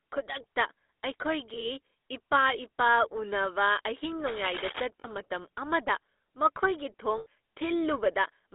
ꯈꯨꯗꯛꯇ ꯑꯩꯈꯣꯏꯒꯤ ꯏꯄꯥ ꯏꯄꯥ ꯎꯅꯕ ꯑꯍꯤꯡ ꯅꯣꯡꯌꯥꯏꯗ ꯆꯠꯄ ꯃꯇꯝ ꯑꯃꯗ ꯃꯈꯣꯏꯒꯤ ꯊꯣꯡ ꯊꯤꯜꯂꯨꯕꯗ